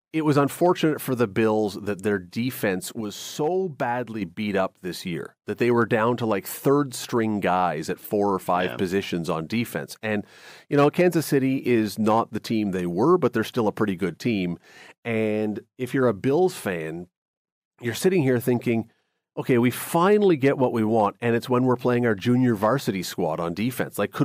it was unfortunate for the Bills that their defense was so badly beat up this year that they were down to like third string guys at four or five yeah. positions on defense. And, you know, Kansas City is not the team they were, but they're still a pretty good team. And if you're a Bills fan, you're sitting here thinking, okay, we finally get what we want. And it's when we're playing our junior varsity squad on defense. Like, could